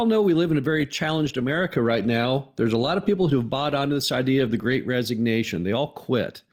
know we live in a very challenged America right now. There's a lot of people who have bought onto this idea of the great resignation. They all quit,